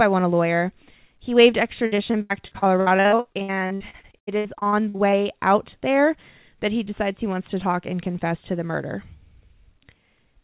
I want a lawyer. He waived extradition back to Colorado, and it is on the way out there that he decides he wants to talk and confess to the murder.